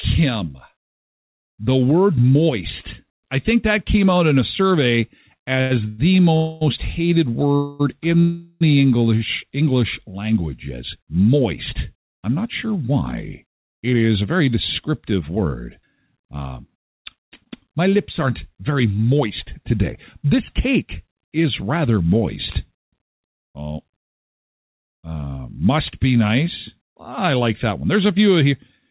Kim. The word moist. I think that came out in a survey as the most hated word in the English English language as moist. I'm not sure why. It is a very descriptive word. Uh, my lips aren't very moist today. This cake is rather moist. Oh, uh, must be nice. I like that one. There's a few here.